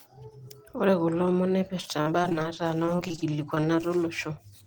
Ore kulomon neipirta mbaa natana wonkikilikwanat olosho.